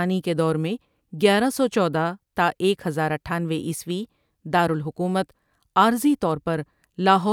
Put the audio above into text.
ثانی کے دور میں گیارہ سو چودہ تا ایک ہزار اٹھانوے عیسوی دار الحکومت عارضی طور پر لاہور